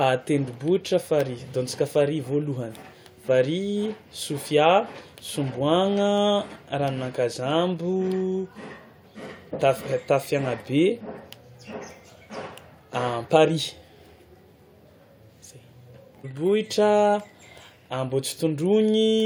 A tendrombohitra farihy, ataontsika farihy voalohany: farihy Sofia, Somboagna, ranon'Akazambo, Tafik- Tafiagnabe, Amparihy, zay; mbohitra Ambohitsitondroigny,